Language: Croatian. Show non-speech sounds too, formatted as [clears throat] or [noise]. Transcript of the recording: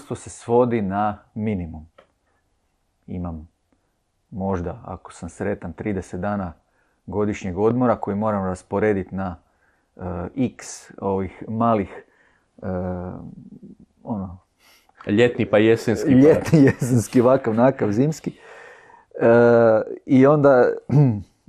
se svodi na minimum. Imam možda, ako sam sretan, 30 dana godišnjeg odmora koji moram rasporediti na x eh, ovih malih eh, ono, Ljetni pa jesenski. Ljetni, jesenski, ovakav, nakav, zimski. E, I onda, [clears throat]